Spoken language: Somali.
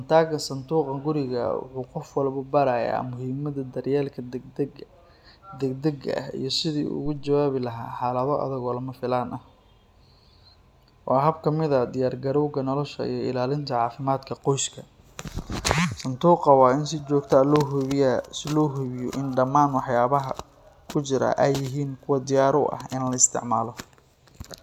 santuqa guriga wuxu qoof walbo baraya muhimada daryelka degdeg ah iyo sidii ogajababi lahay xalado adaag oo lamafilan ah, waa habab kamid ah oo diyargalowga nolosha iyo ilalinta cafimadka qoska santuqa waa in si jogtoo ah loo hubiyah, si lohubiyo in daman waxyabaha kujira ay yihin kuwa diyar uah ini laa istacmalo.